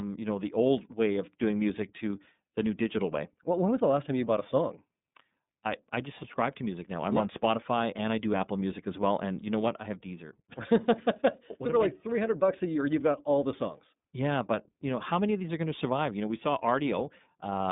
from, you know, the old way of doing music to the new digital way. Well, when was the last time you bought a song? I, I just subscribe to music now. I'm yep. on Spotify and I do Apple Music as well. And you know what? I have Deezer. so for like 300 bucks a year, you've got all the songs. Yeah, but you know how many of these are going to survive? You know, we saw Rdio uh,